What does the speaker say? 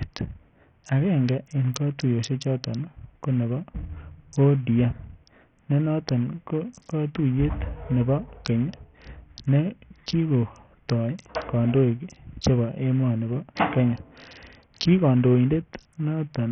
agenge en katuyosiechoto ko nebo ODM ne noton ko katuiyet nebo keny ne kigotoi kandoik chebo emoni bo Kenya ki kandoindet noton